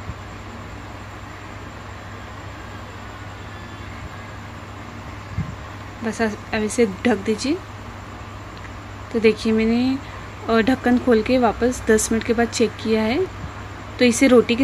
बस अब इसे ढक दीजिए तो देखिए मैंने ढक्कन खोल के वापस 10 मिनट के बाद चेक किया है तो इसे रोटी के